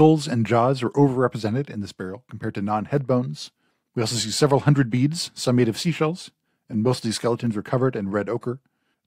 Skulls and jaws are overrepresented in this burial compared to non head bones. We also see several hundred beads, some made of seashells, and most of these skeletons are covered in red ochre.